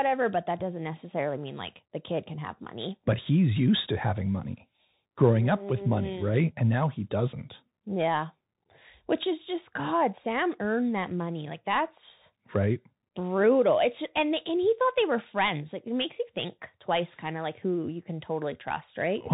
whatever, but that doesn't necessarily mean like the kid can have money. But he's used to having money, growing up with money, mm. right? And now he doesn't. Yeah. Which is just God, Sam earned that money. Like that's right. Brutal. It's and and he thought they were friends. Like it makes you think twice, kind of like who you can totally trust, right?